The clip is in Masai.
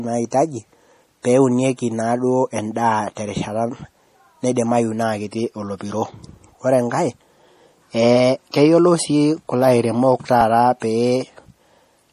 naitaji peunieki naduo endaa te rishata naidimayu naa ketii olopiro. Ore enkae, keyiolou sii kulo airemok taata pee